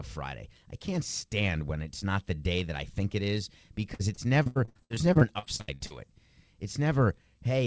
a Friday. I can't stand when it's not the day that I think it is because it's never, there's never an upside to it. It's never, hey,